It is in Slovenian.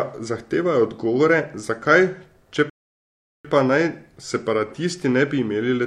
zahtevajo odgovore, zakaj, če pa naj separatisti ne bi imeli